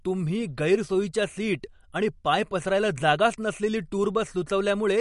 तुम्ही गैरसोयीच्या सीट आणि पाय पसरायला जागाच नसलेली टूर बस सुचवल्यामुळे